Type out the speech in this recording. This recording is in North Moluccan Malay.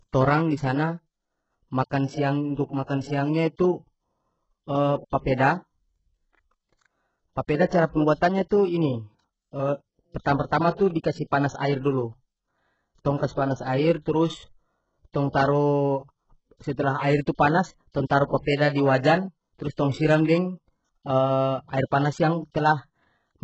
torang di sana makan siang untuk makan siangnya itu papeda papeda cara pembuatannya tu ini pertam- pertama tu di kasi panas air dulu tong kas panas air trus tong taro setelah air tu panas tong taru papeda di wajan trus tong siram deng air panas yang telah